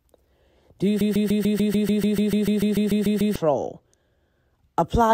Do you control? Apply